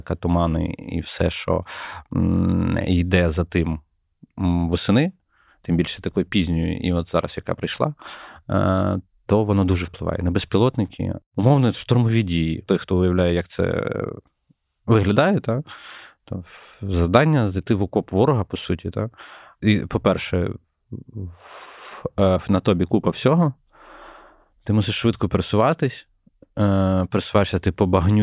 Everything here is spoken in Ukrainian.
тумани і все, що йде за тим восени, тим більше такою пізньою, і от зараз, яка прийшла, е, то воно дуже впливає на безпілотники, умовно, штурмові дії. Той, хто уявляє, як це виглядає, та, то завдання зайти в окоп ворога, по суті. Та. І, по-перше, е, на тобі купа всього. Ти мусиш швидко пересуватись, е, пересуваєшся ти типу, по багнюці,